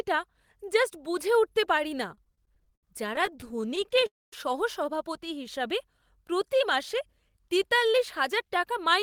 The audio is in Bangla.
জাস্ট বুঝে উঠতে পারিনা যারা ধোনিকে সহ সভাপতি হিসাবে প্রতি মাসে তেতাল্লিশ হাজার টাকা মাইনে